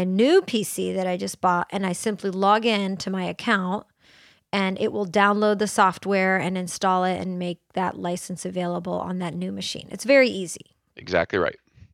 new PC that I just bought and I simply log in to my account and it will download the software and install it and make that license available on that new machine. It's very easy. Exactly right.